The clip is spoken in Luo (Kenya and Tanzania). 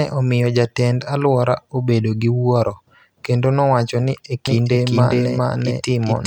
ne omiyo jatend-alwora obedo gi wuoro, kendo nowacho ni e kinde ma ne itimo